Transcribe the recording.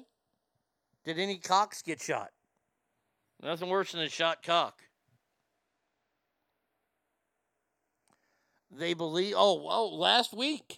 Did any cocks get shot? Nothing worse than a shot cock. They believe, oh, oh, last week,